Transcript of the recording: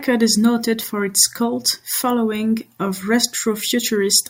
record is noted for its cult following of retrofuturist